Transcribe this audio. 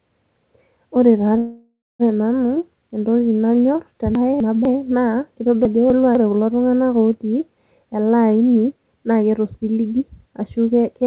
Ore taa tenaa entoki nanyor tena bae naa kitodolu ajo ore kulo tunganak otii ele aini naa keeta osiligi ashu